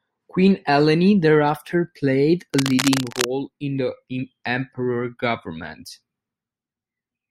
Queen Eleni thereafter played a leading role in the Emperor's government.